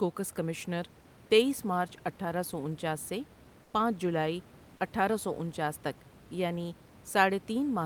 کوکس commissioner تییس ماچ اٹھارہ سو انچاس ؁سے پاجولائی اٹھارہ سو انچاس ؁تک یعنی ساڑھے تین ماہ